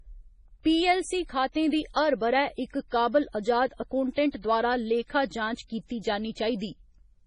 पी. L. C. खातें दी हर ब'रै इक काबल अजाद अकौटेंट्ट द्वारा लेखा जांच कीती जानी चाहिदी।